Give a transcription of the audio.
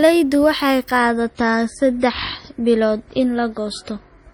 Galleydu waxay qaadataa saddex bilood in la goosto.